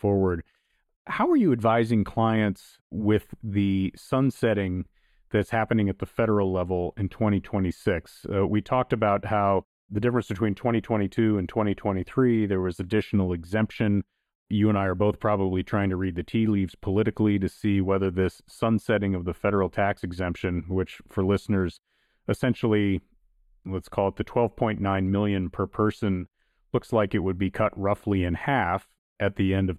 forward. How are you advising clients with the sunsetting that's happening at the federal level in 2026? Uh, we talked about how the difference between 2022 and 2023, there was additional exemption you and I are both probably trying to read the tea leaves politically to see whether this sunsetting of the federal tax exemption, which for listeners, essentially, let's call it the 12.9 million per person, looks like it would be cut roughly in half at the end of